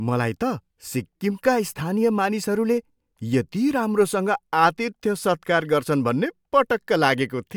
मलाई त सिक्किमका स्थानीय मानिसहरूले यति राम्रोसँग आतिथ्य सत्कार गर्छन् भन्ने पटक्क लागेको